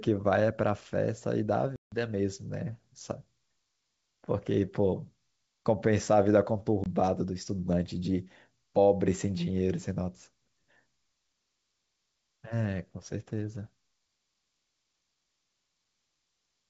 que vai é pra festa e dá vida mesmo, né? Sa- Porque, pô, compensar a vida conturbada do estudante de pobre, sem dinheiro, sem notas. É, com certeza.